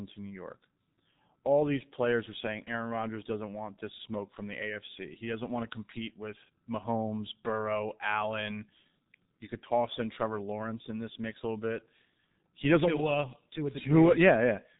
to New York. All these players were saying Aaron Rodgers doesn't want this smoke from the AFC. He doesn't want to compete with Mahomes, Burrow, Allen. You could toss in Trevor Lawrence in this mix a little bit. He doesn't Tua Tua, yeah, yeah.